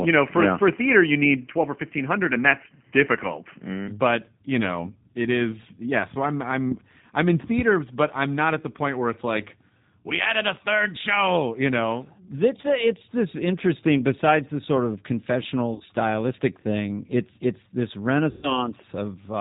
You know, for yeah. for theater you need twelve or fifteen hundred, and that's difficult. Mm. But you know, it is. Yeah. So I'm I'm I'm in theaters, but I'm not at the point where it's like we added a third show. You know. It's a, it's this interesting. Besides the sort of confessional stylistic thing, it's it's this renaissance of